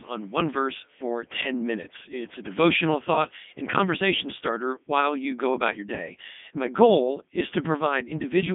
on one verse for 10 minutes. It's a devotional thought and conversation starter while you go about your day. my goal is to provide individuals